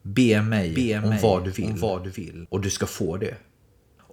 be mig om vad du vill och du ska få det. Och